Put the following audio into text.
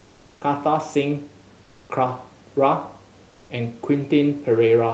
Kartar Singh Thakral and Quentin Pereira